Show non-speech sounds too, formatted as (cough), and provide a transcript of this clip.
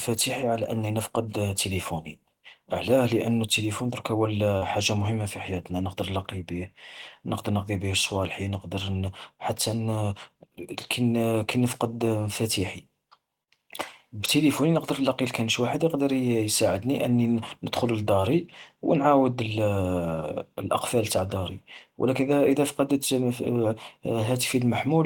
مفاتيحي على أني نفقد تليفوني. علاه؟ لأنو التليفون ظركا ولا حاجة مهمة في حياتنا، نقدر نلقي بيه، نقدر نقضي بيه صوالحي، نقدر (hesitation) حتى (hesitation) كي (hesitation) كي نفقد مفاتيحي، بتليفوني نقدر نلقي لكانش واحد يقدر يساعدني أني ن-ندخل بداري، ونعاود (hesitation) الأقفال تع داري. ولكن إذا إذا فقدت (hesitation) هاتفي المحمول